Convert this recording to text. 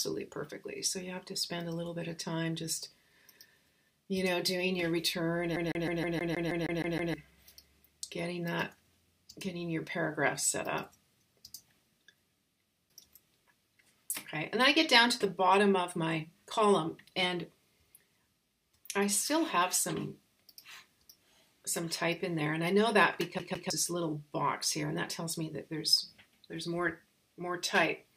absolutely perfectly. So you have to spend a little bit of time just you know doing your return and getting that getting your paragraph set up. Okay, and then I get down to the bottom of my column and I still have some some type in there and I know that because this little box here and that tells me that there's there's more more type.